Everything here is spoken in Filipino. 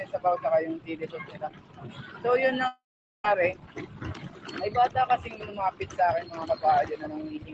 yung sabaw sa yung chili nila. So, yun na nangyari. May bata kasing lumapit sa akin mga kabal, yun, na nanghihingi